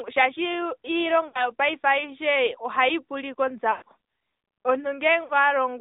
shaashi iilonga yopayife ohayi pula ike onzapo, omuntu alongwa